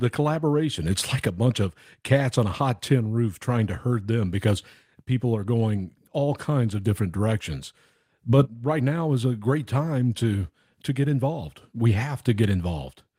the collaboration. It's like a bunch of cats on a hot tin roof trying to herd them because people are going all kinds of different directions. But right now is a great time to to get involved. We have to get involved.